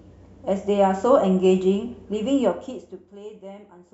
as they are so engaging leaving your kids to play them